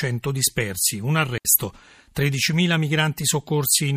dispersi, un arresto, 13.000 migranti soccorsi in